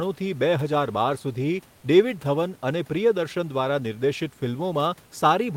ત્રાણુંથી બે હજાર બાર સુધી ડેવિડ ધવન અને પ્રિયદર્શન દ્વારા નિર્દેશિત ફિલ્મોમાં સારી